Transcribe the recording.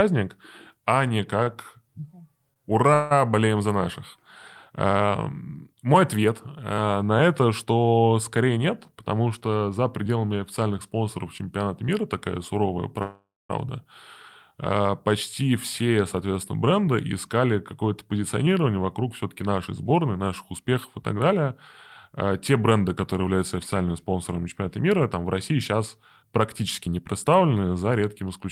праздник, а не как «Ура, болеем за наших». Э, мой ответ на это, что скорее нет, потому что за пределами официальных спонсоров чемпионата мира такая суровая правда – а, почти все, соответственно, бренды искали какое-то позиционирование вокруг все-таки нашей сборной, наших успехов и так далее. А, те бренды, которые являются официальным спонсором чемпионата мира, там в России сейчас практически не представлены, за редким